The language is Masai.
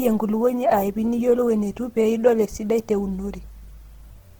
enkulupuoni aipi niyilou enetieu pee idol esidai teunore